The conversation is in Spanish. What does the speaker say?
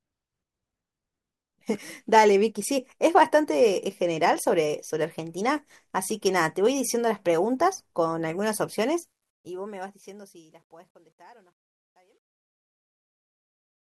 Dale, Vicky, sí, es bastante eh, general sobre, sobre Argentina, así que nada, te voy diciendo las preguntas con algunas opciones y vos me vas diciendo si las podés contestar o no. ¿Está bien?